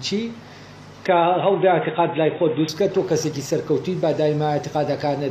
چی؟ کە هەڵدا اعتقاد لای خۆ دووسکە تۆ کەسێکی سەرکەوتی با دایما اعتقادەکانت